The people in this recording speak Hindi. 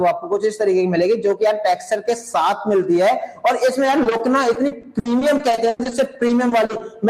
वो आपको कुछ इस तरीके की मिलेगी जो कि यार टेक्सचर के साथ मिलती है और इसमें यार लुक ना इतनी प्रीमियम कहते हैं ना जिससे प्रीमियम वाली